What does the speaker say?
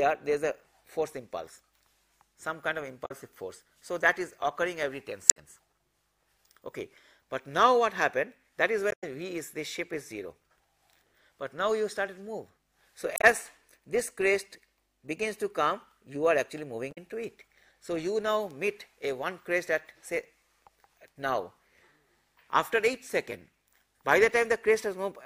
here, there is a force impulse, some kind of impulsive force. So, that is occurring every 10 seconds. Okay. But now what happened, that is when the V is, this shape is 0, but now you started move. So, as this crest begins to come, you are actually moving into it. So you now meet a one crest at say now. After 8 second, by the time the crest has moved